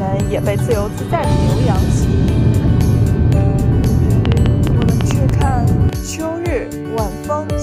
们也被自由自在的牛羊吸引。我们去看秋日晚风、